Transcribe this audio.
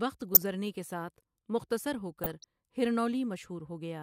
وقت گزرنے کے ساتھ مختصر ہو کر ہرنولی مشہور ہو گیا ۔